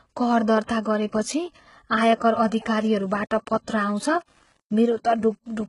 कर दर्ता गरेपछि आयकर अधिकारीहरूबाट पत्र आउँछ, मेरो त ढुकढुकी